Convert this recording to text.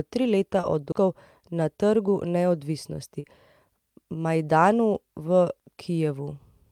tri leta od dogodkov na Trgu neodvisnosti, Majdanu, v Kijevu.